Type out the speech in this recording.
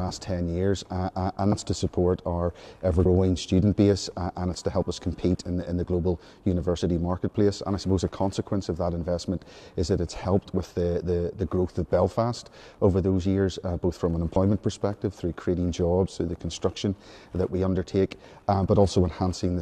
last 10 years uh, uh, and that's to support our ever-growing student base uh, and it's to help us compete in the, in the global university marketplace and I suppose a consequence of that investment is that it's helped with the, the, the growth of Belfast over those years uh, both from an employment perspective through creating jobs through the construction that we undertake uh, but also enhancing the